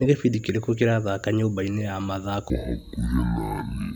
Nĩ gĩbindi kĩrĩkũ kĩrathaka nyũmba-inĩ ya mathako hakuhĩ naniĩ